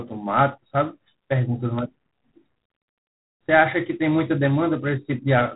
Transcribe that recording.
automático, sabe? Perguntas. Mas você acha que tem muita demanda para esse tipo de, a-